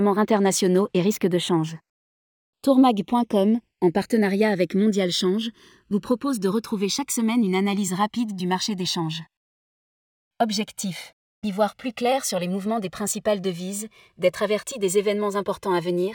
paiements internationaux et risques de change. Tourmag.com, en partenariat avec Mondial Change, vous propose de retrouver chaque semaine une analyse rapide du marché des changes. Objectif y voir plus clair sur les mouvements des principales devises, d'être averti des événements importants à venir